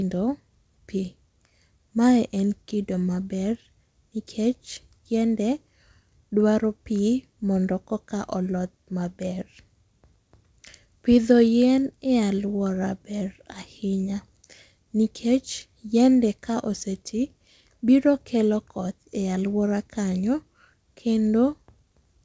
pi. Ma en kido ma ber nikech yiende dwaro pi mondo koka olodh ma ber. Pidho yien e aluora ber ainya nikech yiende ka oseti biro kelo koth e aluora kanyo kendo